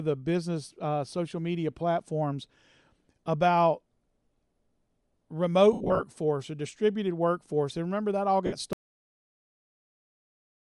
the business uh, social media platforms about remote workforce or distributed workforce. And remember that all got started seemed